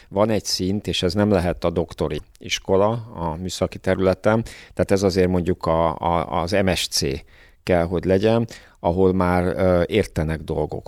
van egy szint, és ez nem lehet a doktori iskola a műszaki területen, tehát ez azért mondjuk a, a, az MSC kell, hogy legyen, ahol már értenek dolgokhoz.